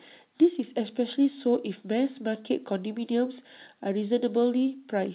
this is especially so if mass market condominiums are reasonably